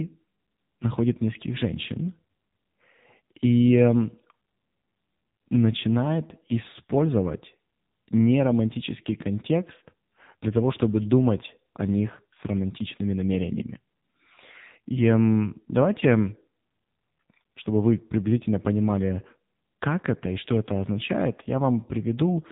находит нескольких женщин и эм, начинает использовать неромантический контекст для того, чтобы думать о них с романтичными намерениями. И эм, давайте, чтобы вы приблизительно понимали, как это и что это означает, я вам приведу